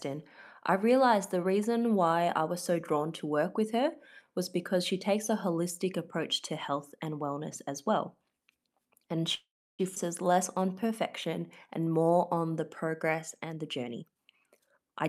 I realized the reason why I was so drawn to work with her was because she takes a holistic approach to health and wellness as well. And she focuses less on perfection and more on the progress and the journey. I